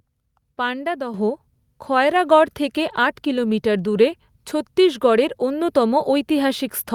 পাণ্ডাদহ, খয়রাগড় থেকে আট কিলোমিটার দূরে ছত্তিশগড়ের অন্যতম ঐতিহাসিক স্থল।